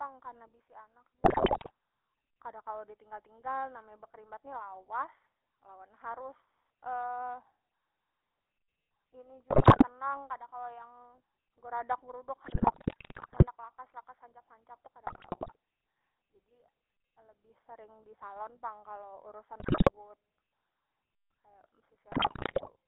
pang karna bisi anak jua lo, kada kawa ditinggal- tinggal namanya bekerimbat ni lawas lawan harus ini jua tenang kada kawa yang gradak- gruduk handak- handak lakas- lakas hancap- hancap tu kada kawa. Jadi lebih sering di salon pang kalo urusan rambut kaya sisir rambut tu